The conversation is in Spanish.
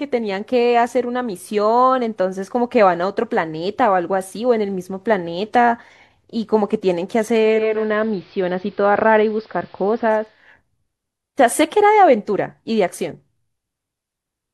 que tenían que hacer una misión, entonces como que van a otro planeta o algo así, o en el mismo planeta, y como que tienen que hacer una misión así toda rara y buscar cosas. O sea, sé que era de aventura y de acción.